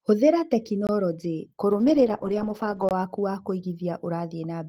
Hũthĩra tekinironjĩ kũrũmĩrĩra ũrĩa mũbango waku wa kũigithia ũrathiĩ na